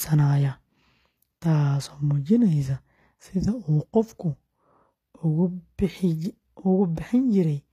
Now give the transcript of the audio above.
codsanaya, taasoo muujinaysa sida uu qofku uga bixi jiray